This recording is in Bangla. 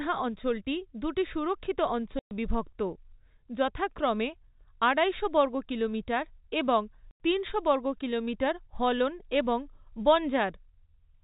অঞ্চলটি দুটি সুরক্ষিত অঞ্চলে বিভক্ত, যথাক্রমে আড়াইশো বর্গ কিলোমিটার এবং তিনশো বর্গ কিলোমিটার হলন এবং বঞ্জার।